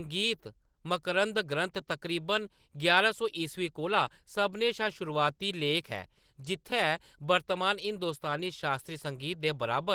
संगीता मकरंद ग्रंथ, तकरीबन यारां सौ ईस्वी कोला, सभनें शा शुरुआती लेख ऐ जित्थै वर्तमान हिंदुस्तानी शास्त्री संगीत दे बराबर